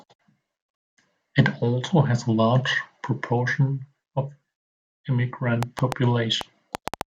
It also has a large proportion of immigrant population.